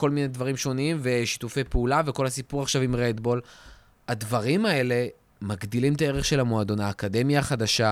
מיני דברים שונים ושיתופי פעולה וכל הסיפור עכשיו עם רדבול. הדברים האלה מגדילים את הערך של המועדון, האקדמיה החדשה,